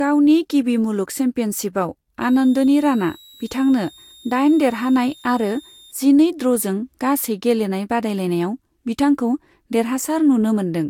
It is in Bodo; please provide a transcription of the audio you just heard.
गावनि गिबि मुलुग चेम्पियनशिपआव आनन्दनि राना बिथांनो दाइन देरहानाय आरो जिनै ड्र'जों गासै गेलेनाय बादायनायाव बिथांखौ देरहासार नुनो मोनदों।